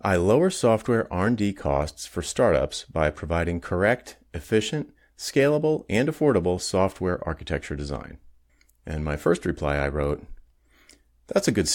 I lower software R&D costs for startups by providing correct, efficient, scalable, and affordable software architecture design." And my first reply I wrote, "That's a good